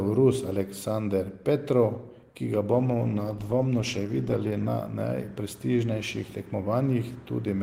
Rus Aleksander Petrov, ki ga bomo nedvomno še videli na najprestižnejših tekmovanjih, tudi